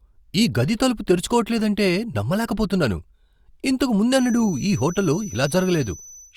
ఈ గది తలుపు తెరుచుకోవట్లేదంటే నమ్మలేకపోతున్నాను! ఇంతకు ముందెన్నడూ ఈ హోటల్లో ఇలా జరగలేదు.